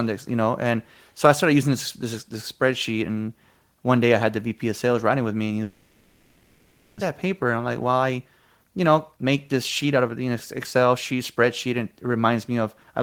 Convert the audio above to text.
on this, you know, and so I started using this this, this spreadsheet and one day I had the VP of sales riding with me and he that paper?" And I'm like, "Why?" Well, you know, make this sheet out of you know, Excel sheet, spreadsheet, and it reminds me of. I